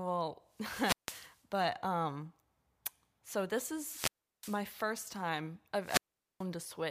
Well, but um, so this first time I've owned a